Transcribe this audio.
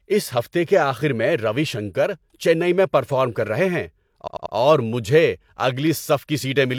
اس ہفتے کے آخر میں روی شنکر چنئی میں پرفارم کر رہے ہیں اور مجھے اگلی صف کی سیٹیں ملی